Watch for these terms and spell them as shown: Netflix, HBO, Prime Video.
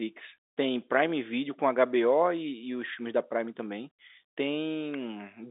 Netflix, tem Prime Video com HBO e, e os filmes da Prime também, tem